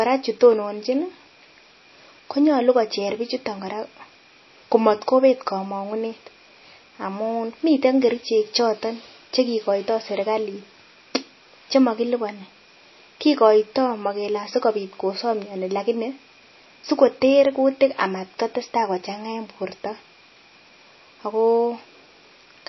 kora chutonanchin konyalu kocher bichutet kora komotkonet komongunet amun miten komongunet nyin choton kigoito sirgalit chemagiloboni mogikoito kele asigobit kosob mianitoni lakini asikoter kutik asimatkotestai kochanga en borto ago